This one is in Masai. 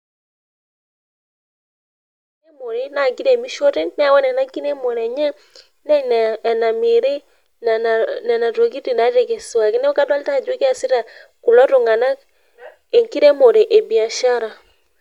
neku kimaanisha ajo ore ena kiremore naa kiremishore naa ore ena kiremore enye neena enamiri nana tokitin natekesuaki neeku kadolta ajo keesita kulo tung'anak enkiremore e biashara.